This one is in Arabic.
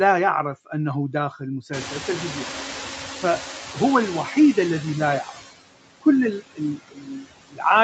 لا يعرف انه داخل مسلسل تلفزيوني فهو الوحيد الذي لا يعرف كل العالم